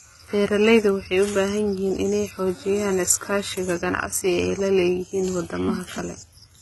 Beeralaydu waxay u baahan yihiin inay xoojiyaan iskaashiga ganacsi ee ay la leeyihiin wadamada kale.